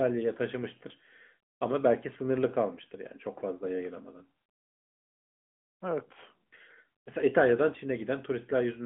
taşımıştır. Ama belki sınırlı kalmıştır yani çok fazla yayılamadan. Evet. Mesela İtalya'dan Çin'e giden turistler yüzünden